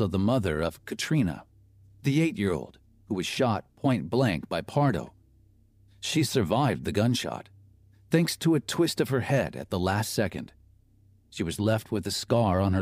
the mother of Katrina, the eight year old who was shot point blank by Pardo. She survived the gunshot, thanks to a twist of her head at the last second. She was left with a scar on her